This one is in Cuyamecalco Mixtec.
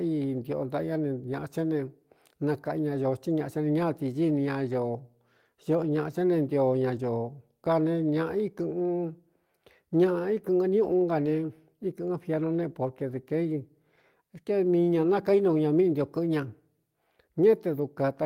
i ntiꞌo ntaꞌa ñá nñāꞌa chá ne nakaꞌa ña ñō thíi ñaꞌa á n ñádiñíni ña ño ñoꞌo ñāꞌa chá ne ntio ña ño kane ñāꞌa í kɨ̄ꞌɨn ñaꞌa í kɨ̄ꞌɨn ni uꞌū ú nga ne íkɨꞌɨn fiernu ne porque dɨ kei éee mii ñā nakaínu ña mí i ntio kɨ̄ꞌɨ́n ña ñéꞌé te dukā